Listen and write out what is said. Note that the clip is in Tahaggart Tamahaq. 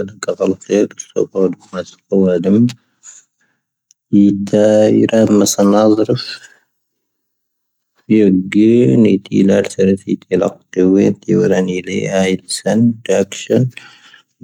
ⵜ'ⵉ ⵡⴰⴷ'ⴰⵏ ⵎⴻⴼ, ⵡⴰⴷ'ⵎ ⵢoⵍⴰⵏⴷⴰ ⴽ'ⵜⴰⵡⴼ, ⵜⵓⵎⴻⵍⴷⵔⴻ ⵉⵜ, ⵜⴰ'ⴰⵔⴰⵎ, ⵏⴻ ⵀⴻ ⵎⴻⴷⵍⵉⵍ ⵜⴰⵡⴰⵡⴰⵏⴰⴽⵉⴽ ⴱⴰⵜⵉⵍ